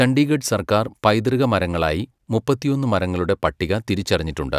ചണ്ഡീഗഡ് സർക്കാർ പൈതൃക മരങ്ങളായി മുപ്പത്തിയൊന്ന് മരങ്ങളുടെ പട്ടിക തിരിച്ചറിഞ്ഞിട്ടുണ്ട്.